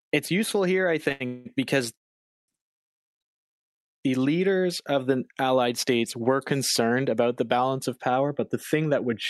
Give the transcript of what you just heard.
it's useful here, I think, because the leaders of the Allied states were concerned about the balance of power, but the thing that would